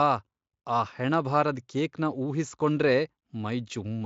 ಆ ಹೆಣಭಾರದ್ ಕೇಕ್ನ ಊಹಿಸ್ಕೊಂಡ್ರೇ ಮೈ